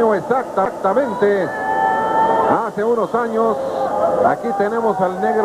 exactamente hace unos años. Aquí tenemos al negro